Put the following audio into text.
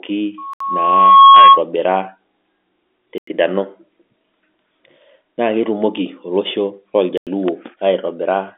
naa aitobira tesidano. Naa ketumoki olosho looljaluo aitobira